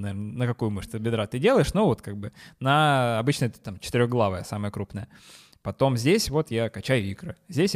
наверное, на какую мышцу бедра ты делаешь, но вот как бы на обычно это там четырехглавая, самая крупная. Потом здесь вот я качаю икры, здесь